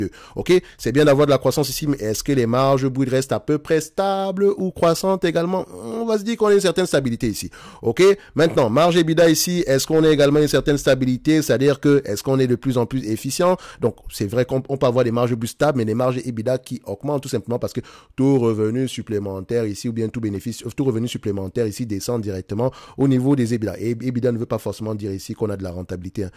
deux. OK C'est bien d'avoir de la croissance ici, mais est-ce que les marges bruit restent à peu près stables ou croissantes également On va se dire qu'on a une certaine stabilité ici. OK Maintenant, marge marge EBITDA ici, est-ce qu'on a également une certaine stabilité C'est-à-dire que est-ce qu'on est de plus en plus efficient Donc c'est vrai qu'on peut avoir des marges plus stables, mais des marges EBITDA qui augmentent tout simplement parce que tout revenu supplémentaire ici ou bien tout bénéfice, euh, tout revenu supplémentaire ici descend directement au niveau des EBITDA. Et EBITDA ne veut pas forcément dire ici qu'on a de la rentabilité. Hein.